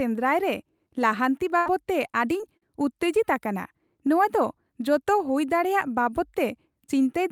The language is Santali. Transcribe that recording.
ᱥᱮᱸᱫᱨᱟᱭ ᱨᱮ ᱞᱟᱦᱟᱱᱛᱤ ᱵᱟᱵᱚᱫᱛᱮ ᱟᱹᱰᱤᱧ ᱩᱛᱛᱮᱡᱤᱛᱚ ᱟᱠᱟᱱᱟ ᱾ ᱱᱚᱣᱟ ᱫᱚ ᱡᱚᱛᱚ ᱦᱩᱭ ᱫᱟᱲᱮᱭᱟᱜ ᱵᱟᱵᱚᱫᱛᱮ ᱪᱤᱱᱛᱟᱹᱭ